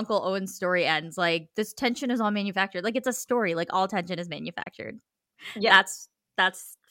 Uncle Owen's story ends. Like this tension is all manufactured. Like it's a story. Like all tension is manufactured. Yeah. That's that's